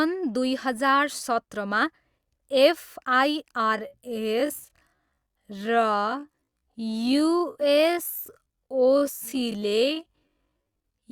दुई हजार सत्रमा, एफआइआरएस र युएसओसीले